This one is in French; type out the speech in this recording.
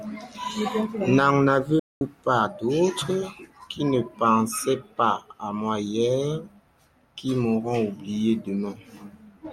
N'en avez-vous pas d'autres ? Qui ne pensaient pas à moi hier, qui m'auront oublié demain.